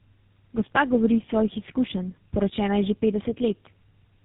Gospa govori iz svojih izkušenj, poročena je že petdeset let.